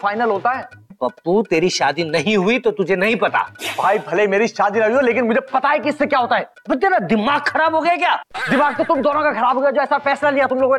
final होता है पप्पू तेरी शादी नहीं हुई तो तुझे नहीं पता भाई भले मेरी शादी ना हुई हो लेकिन मुझे पता है कि इससे क्या होता है तो तेरा दिमाग खराब हो गया क्या दिमाग तो तुम दोनों का खराब हो गया जो ऐसा फैसला लिया तुम लोगों